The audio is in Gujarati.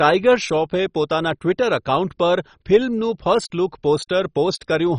ટાઇગર શ્રોફે પોતાના ટ્વિટર એકાઉન્ટ પર ફિલ્મનું ફર્સ્ટ લુક પોસ્ટર પોસ્ટ કર્યું